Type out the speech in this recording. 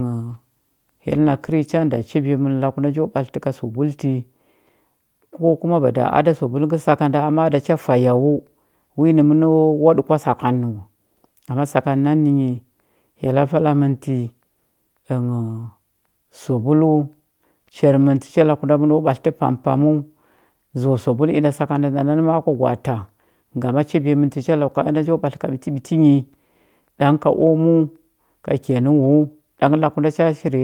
ənghəu hyell na kərnyi cha nda chabiya mən laku nda njo ɓatlətə ka sabul ti ko kuma mada a da sabul ngə sakanda a da cha fayau wi nə məno waɗə kwa sakan nə wa ama sakan nan nənyi hyella vala mən ti ənghəu sabulu char mən tə cha laku nda məno ɓatlətə pampaməu zəwa sabul inda sakanda nda nanə ma a kwa gwa a tah ngama chabiya mən tə cha laku ənda njo ɓatlə ka ɓitiɓiti yi ɗang ka omu ka kenəu ɗang laku da cha shirya